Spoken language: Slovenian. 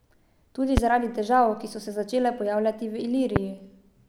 Tudi zaradi težav, ki so se začele pojavljati v Iliriji.